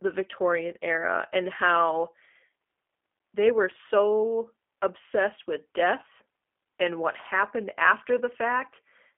the Victorian era and how they were so obsessed with death and what happened after the fact